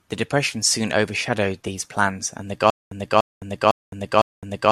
the Depression soon overshadowed these plans and the gardens